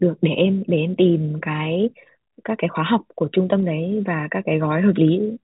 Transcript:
được để em để em tìm cái các cái khóa học của trung tâm đấy và các cái gói hợp lý